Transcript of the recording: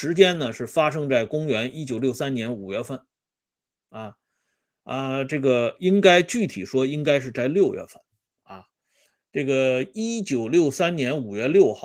间呢是发生在公元一九六三年五月份，啊。啊，这个应该具体说，应该是在六月份啊。这个一九六三年五月六